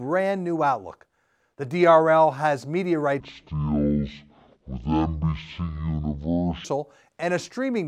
brand new outlook. The DRL has media rights deals with NBC Universal and a streaming